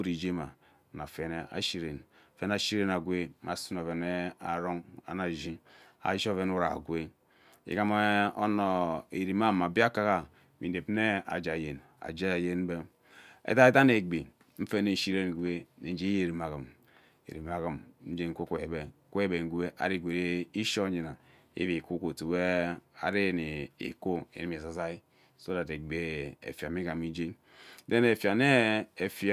igema afene ashi ren. afene ashi ren agwe asume oven arong ani ashi ashi oven urei agwe igham ono ighaha erema mme biakea we inevi nne age ayen age aye ebe ediaden egbi ufene ishi reng ugwe nne gee ye arime aghum arime aghum uge gwu gwu ebe ukwu ebe ugwe ari gwood ishi oyina ivu kwu gee otuo we ari ani kwu inimi zazai so egbi efia me nnije then efia nnee efia